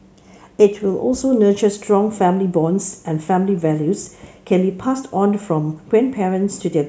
it will also nurture strong family bonds and family values can be passed on from grandparents to their